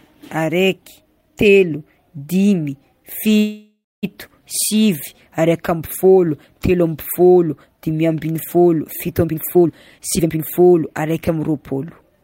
Araiky, telo, dimy, fito, sivy, araika amby fôlo, telo amby fôlo, dimy ambin'ny fôlo, fito ambin'ny fôlo, sivy ambin'ny fôlo, araiky ambirôpolo.